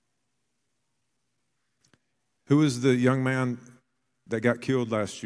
Who was the young man that got killed last